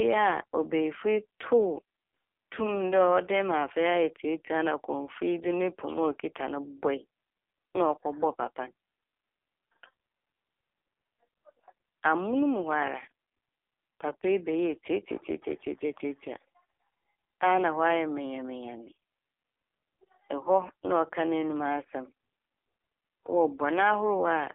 yi a obayifo yi tow tum a ɔde ma abofra yi ayɛ tsiatsia na komfo yi dze ne poma a okitsa yi bɔe na a ɔkɔbɔɔ papa n' amon mu hɔ ara papa yi bɛyɛɛ tsiatsiatsiatsiatsiatsia a na hɔ ayɛ menyamenya ɛhɔ na ɔkaa n'anomu asɛm ewɔ bɔn ahorow a